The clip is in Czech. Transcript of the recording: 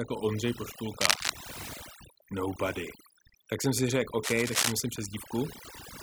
jako Ondřej Poštulka. Nobody. Tak jsem si řekl, OK, tak si myslím přes dívku.